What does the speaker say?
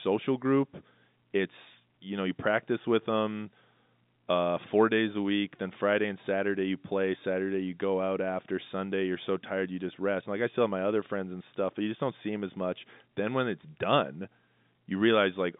social group. It's you know you practice with them uh, four days a week. Then Friday and Saturday you play. Saturday you go out after. Sunday you're so tired you just rest. And like I still have my other friends and stuff, but you just don't see them as much. Then when it's done, you realize like,